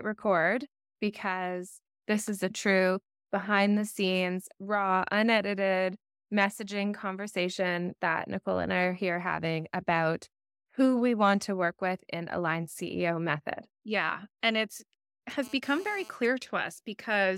record because this is a true behind the scenes, raw, unedited messaging conversation that Nicole and I are here having about who we want to work with in Align CEO Method. Yeah. And it's has become very clear to us because